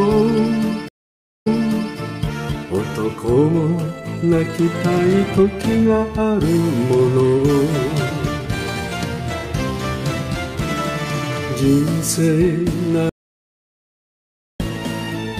男も泣きたい時があるもの人生な